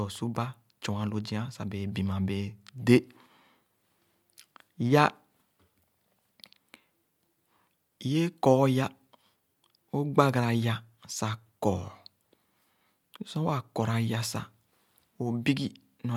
õ-su bah two-a lo zia sah o-su bah bee bii-ma bẽẽ dẽ Yã, i-yẽẽ kɔɔ yã. Õ-gbagara yã sah kɔɔ. Sor waa kɔɔra gã sah, õ-bigi nua